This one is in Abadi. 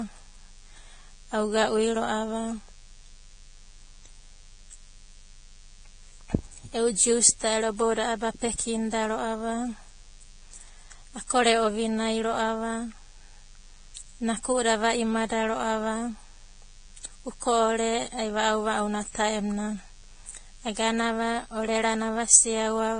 auga'ui ro'ava, e'u jus da ero boudada a'abi a pekinida ro'ava, akore ovinai roava, naku'uda ava imada ro'ava, uko'ore ai va'au va'auna taem nana. Aganava orerana ava siauava